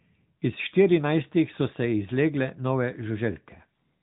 Iz štirinajstih so se izlegle nove žuželke.